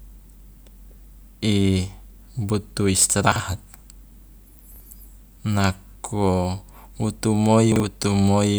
i butu istrahat, nako wutu moi wutu moi